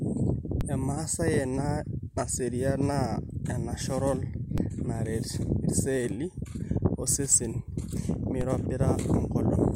Emasaai ena naserian naa enenashorol naret isceeli osesen meirobira engolon.